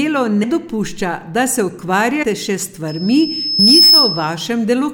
Delo dopušča, da se ukvarjate še s stvarmi, niso v vašem